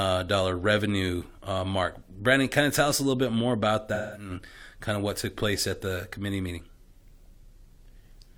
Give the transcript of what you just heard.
uh, revenue uh, mark. Brandon, kind of tell us a little bit more about and kind of what took place at the committee meeting.